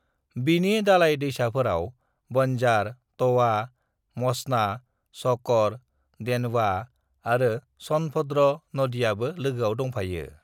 "बिनि दालाय दैसाफोराव बंजार, तवा, मचना, शकर, देनवा आरो सोनभद्र नदियाँबो लोगोआव दंफायो।"